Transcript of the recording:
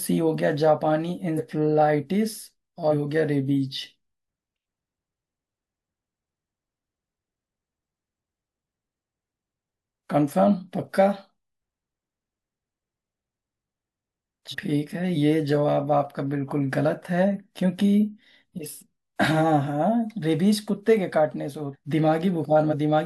सी हो गया जापानी इंसेफ्लाइटिस और हो गया रेबीज कंफर्म पक्का ठीक है ये जवाब आपका बिल्कुल गलत है क्योंकि इस हाँ हाँ रेबीज कुत्ते के काटने से होता दिमागी बुखार दिमागी